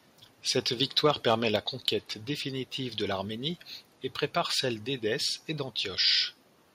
Cette victoire permet la conquête définitive de l’Arménie, et prépare celle d’Édesse et d’Antioche.